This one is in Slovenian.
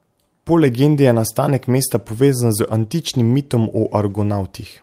Po legendi je nastanek mesta povezan z antičnim mitom o Argonavtih.